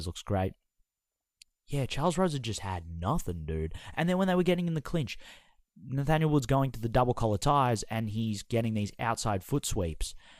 looks great. Yeah, Charles Rosa just had nothing, dude. And then when they were getting in the clinch, Nathaniel Wood's going to the double collar ties and he's getting these outside foot sweeps.